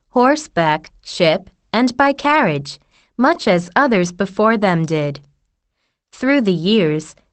horseback, ship, and by carriage, much as others before them did. Through the years,